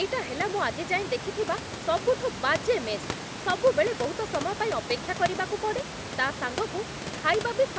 ଏଇଟା ହେଲା ମୁଁ ଆଜି ଯାଏଁ ଦେଖିଥିବା ସବୁଠୁ ବାଜେ ମେସ୍ । ସବୁବେଳେ ବହୁତ ସମୟ ପାଇଁ ଅପେକ୍ଷା କରିବାକୁ ପଡ଼େ, ତା'ସାଙ୍ଗକୁ ଖାଇବା ବି